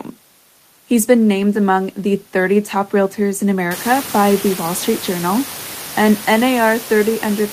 He's been named among the 30 top realtors in America by the Wall Street Journal, an NAR 30 under